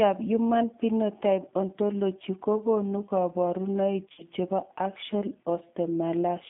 Human Phenotype Ontology kokonu koborunoikchu chebo Axial osteomalacia.